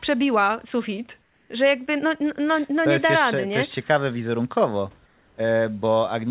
przebiła sufit, że jakby no, no, no, no nie da rady. nie? To jest ciekawe wizerunkowo, e, bo